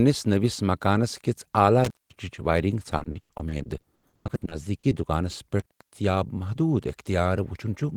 پننس نٔوس مکانس کِژھ اعلی درجٕچ وایرنگ ژھانڈنٕچ امید، مگر نزدیکی دکانس پیٹھ دستیاب محدود اختیار وُچُھن چُھ